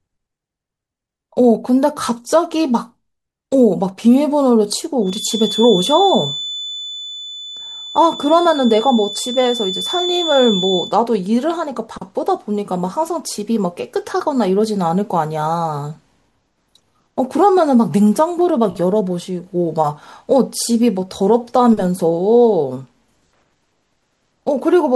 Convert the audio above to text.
어, 근데 갑자기 막 어, 막 비밀번호를 치고 우리 집에 들어오셔. 아, 그러면은 내가 뭐 집에서 이제 살림을 뭐 나도 일을 하니까 바쁘다 보니까 막 항상 집이 막 깨끗하거나 이러지는 않을 거 아니야. 어, 그러면은 막 냉장고를 막 열어보시고, 막, 어, 집이 뭐 더럽다면서. 어, 그리고 뭐